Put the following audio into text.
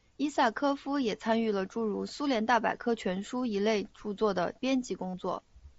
伊萨科夫也参与了诸如苏联大百科全书一类着作的编辑工作。